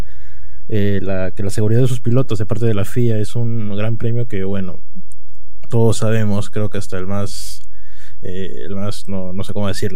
eh, la, que la seguridad de sus pilotos de parte de la FIA es un gran premio que, bueno, todos sabemos, creo que hasta el más, eh, el más, no, no, sé cómo decirlo,